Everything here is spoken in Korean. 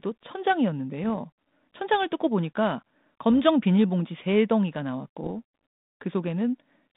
천장이었는데요. 천장을 뜯고 보니까 검정 비닐봉지 세 덩이가 나왔고 그 속에는